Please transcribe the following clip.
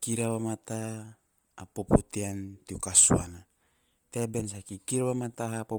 kikira nea popo tean teo kasuan te bean sa kikira vamata ha